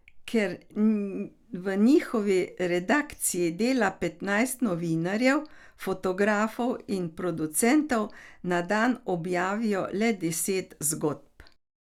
Ker v njihovi redakciji dela petnajst novinarjev, fotografov in producentov, na dan objavijo le deset zgodb.